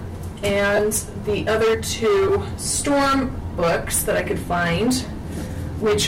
And the other two Storm books that I could find, which